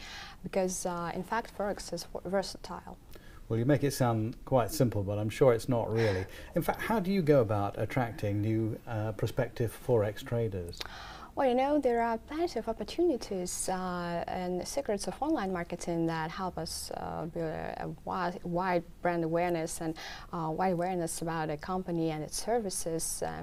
because, uh, in fact, Forex is versatile. Well, you make it sound quite simple, but I'm sure it's not really. In fact, how do you go about attracting new uh, prospective Forex traders? Well, you know, there are plenty of opportunities uh, and secrets of online marketing that help us uh, build a wide, brand awareness and uh, wide awareness about a company and its services